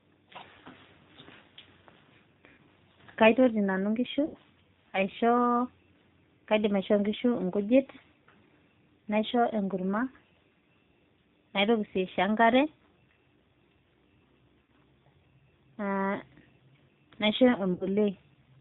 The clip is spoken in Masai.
Kaitoti nanu nkishu, aisho kaidim aishoo nkishu nkujit, naisho enkurma, naitoki si aisho enkare, naisho eboliei.